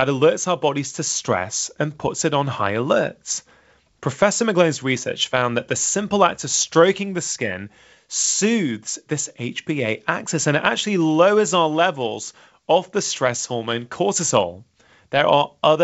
that alerts our bodies to stress and puts it on high alert. Professor McGlone's research found that the simple act of stroking the skin soothes this HPA axis and it actually lowers our levels of the stress hormone cortisol. There are other